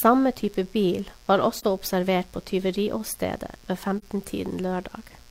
Samme type bil var også observert på tyveriåstedet ved 15-tiden lørdag.